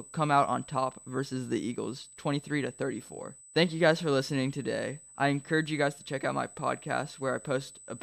come out on top versus the Eagles 23 to 34. Thank you guys for listening today. I encourage you guys to check out my podcast where I post